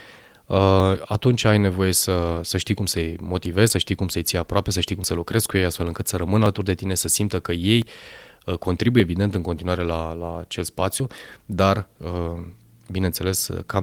atunci ai nevoie să, să știi cum să-i motivezi, să știi cum să-i ții aproape, să știi cum să lucrezi cu ei astfel încât să rămână alături de tine, să simtă că ei uh, Uh, contribuie evident în continuare la, la acel spațiu, dar uh, bineînțeles, uh, cam